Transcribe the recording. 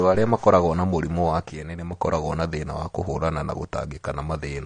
arĩa makoragwo na mũrimũ wa kĩene nĩ makoragwo na thĩna wa kũhũrana na gũtangĩka na mathĩna.